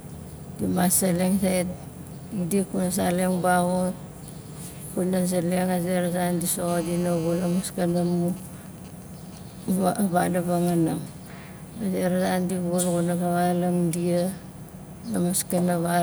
dimas seleng sait dikdik pana saleng baxut kuna zeleng a zera zan di soxot dina wul la maskana mu va- val a vangaanang a zera zan di wul xuna vawaulang dia la maskana val